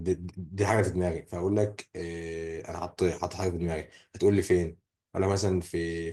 دي, دي دي حاجه في دماغي فاقول لك آه، انا حط حط حاجه في دماغي هتقول لي فين اقول لك مثلا في,